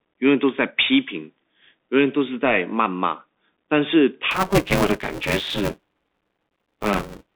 永远都是在批评，永远都是在谩骂，但是他会给我的感觉是，嗯，